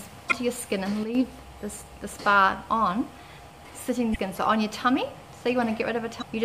onto your skin and leave this, the spa on, sitting skin. So on your tummy, so you want to get rid of a you